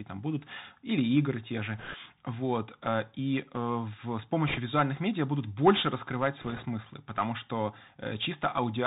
там будут, или игры те же. Вот. И в, с помощью визуальных медиа будут больше раскрывать свои смыслы, потому что чисто аудиально,